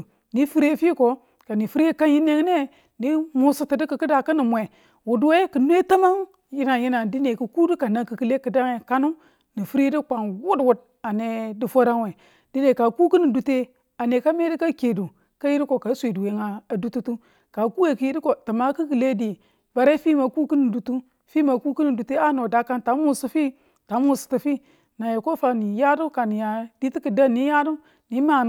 ni fire fiko ni fire kan yinenge min musu tinu kikida kini mwe wuduwe ki nwe tamangu yinang yinang dine ki kudu ka nang kikile kidange kanu ni firedu kwang wudwud a ne difwaran we dine ka a ku kini dute ane ka medu ka kedu ka yidu ko kakedu ka sweduwe nga dututu ka a ku nge ki̱ yedu ko ti ma kikile di mare fi man ko kini duru, fi mang ko kini dutu a no dakan ta musu fi ta musu ti fi nan yoko fa ni yadu ka niya nge diti kidang ni yadu ni ma